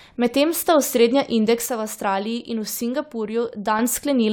Medtem sta osrednja indeksa v Avstraliji in v Singapurju dan sklenila